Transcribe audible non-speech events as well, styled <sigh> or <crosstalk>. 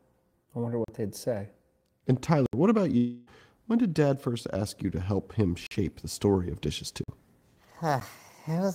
I wonder what they'd say. And Tyler, what about When did Dad first ask you to help him shape the story of Dishes 2? <sighs> it was